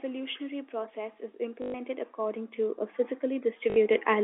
evolutionary process is implemented according to a physically distributed